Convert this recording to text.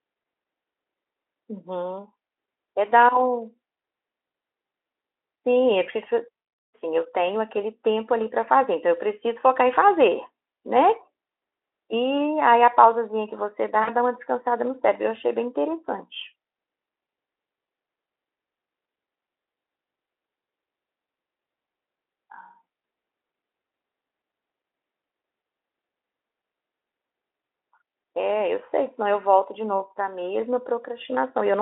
Uhum. É dar um. Sim, é porque, assim, eu tenho aquele tempo ali para fazer, então eu preciso focar em fazer, né? E aí a pausazinha que você dá, dá uma descansada no cérebro. Eu achei bem interessante. É, eu sei, senão eu volto de novo para a mesma procrastinação. E eu não